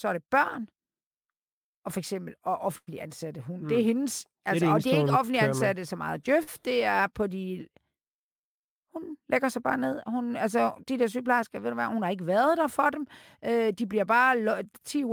så er det børn, og for eksempel og offentlig ansatte. Hun, mm. Det er mm. hendes, altså, det er altså, det og det er ikke offentlig ansatte så meget djøf, det er på de hun lægger sig bare ned. Hun, altså, de der sygeplejersker, ved du hvad, hun har ikke været der for dem. Øh, de bliver bare 10 uger